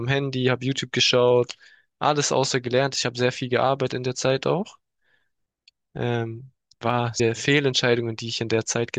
am Handy, habe YouTube geschaut, alles außer gelernt. Ich habe sehr viel gearbeitet in der Zeit auch. Ähm, war viele Fehlentscheidungen, die ich in der Zeit